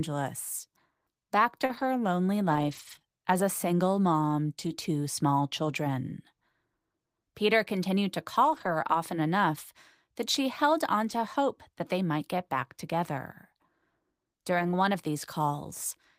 Angeles, back to her lonely life as a single mom to two small children. Peter continued to call her often enough that she held on to hope that they might get back together. During one of these calls,